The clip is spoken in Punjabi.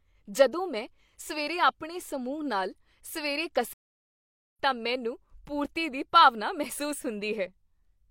ਜਦੋਂ ਮੈਂ ਸਵੇਰੇ ਆਪਣੇ ਸਮੂਹ ਨਾਲ ਸਵੇਰੇ ਕਸਰਤ ਤਾਂ ਮੈਨੂੰ ਪੂਰਤੀ ਦੀ ਭਾਵਨਾ ਮਹਿਸੂਸ ਹੁੰਦੀ ਹੈ।